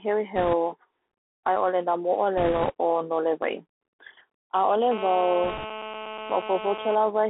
meheuheu ai'ole na mo'olelo o nolewai, 'a'ole wau maopopo kela